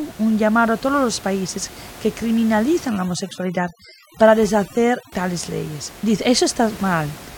un, llamado a todos los países que criminalizan la homosexualidad para deshacer tales leyes. Dice, eso está mal,